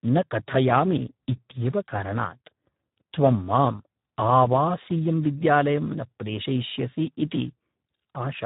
न कथयामि इत्येव कारणात्, त्वं माम् आवासीयं विद्यालयं न प्रेषयिष्यसि इति